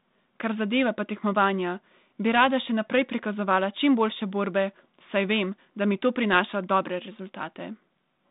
Kar zadeva pa tekmovanja, bi rada še naprej prikazovala čim boljše borbe, saj vem, da mi to prinaša dobre rezultate.